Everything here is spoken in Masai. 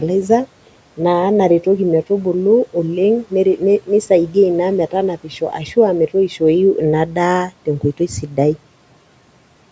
naa naretoki metubulu oleng', neisaidia iina metanapisho arashu metoishou iina daa tenkoitoi sidai.